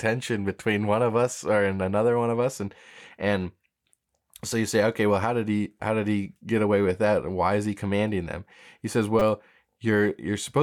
contention between one of us or in another one of us and and so you say okay well how did he how did he get away with that and why is he commanding them he says well you're you're supposed